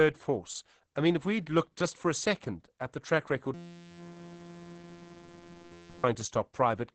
force. I mean, if we'd looked just for a second at the track record trying to stop private